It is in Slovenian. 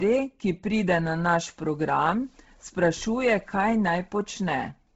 ki pride na naš program, sprašuje, kaj naj počne.